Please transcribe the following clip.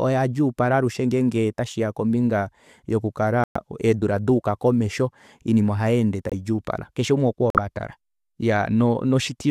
oyadjuupala aalushe ngenge otashiya kombinga yokukala eedula dayuka komesho iinima ohaayeende taidjuupala keshe umwe okwoove atala noshitivali